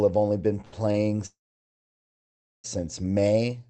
have only been playing since May.